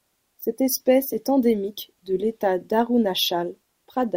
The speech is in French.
Cette espèce est endémique de l'État d'Arunachal